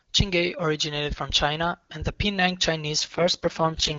Chingay originated from China, and the Penang Chinese first performed Chingay